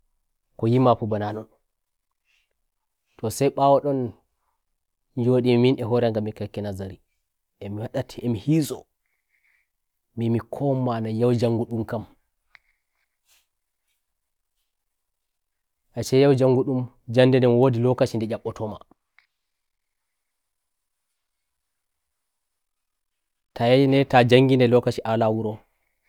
koyima fu nanonto sai mbawo ndonnjodimi min a hore am ngammi ga wakki nazariemi wada emi hisombimi kowon malam yau njande nden wodi lokaci nde jabboto mahto yayi nde to njangi nde lokaci a walai wurolokaci